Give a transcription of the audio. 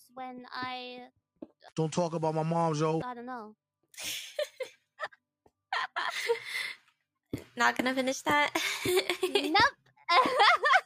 when I. Don't talk about my mom, yo. I don't know. Not gonna finish that. nope.